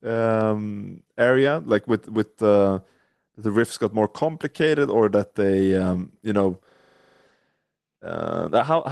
um, area, like with with the the riffs got more complicated, or that they um, you know. Uh, how